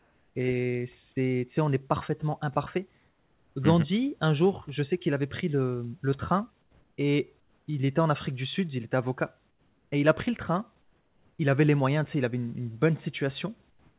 Et c'est, on est parfaitement imparfait. Mmh Gandhi, un jour, je sais qu'il avait pris le, train et il était en Afrique du Sud, il était avocat. Et il a pris le train, il avait les moyens, il avait une, bonne situation.